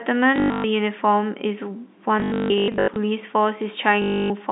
betterment of the uniform is one way the police force is trying move